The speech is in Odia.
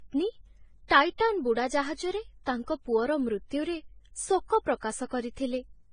ପତ୍ନୀ ଟାଇଟାନ୍ ବୁଡ଼ାଜାହାଜରେ ତାଙ୍କ ପୁଅର ମୃତ୍ୟୁରେ ଶୋକ ପ୍ରକାଶ କରିଥିଲେ।